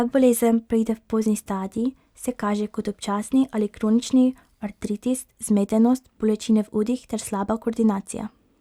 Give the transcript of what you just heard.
bolezen preide v pozni stadij, se kaže kot občasni ali kronični artritis, zmedenost, bolečine v udih ter slaba koordinacija.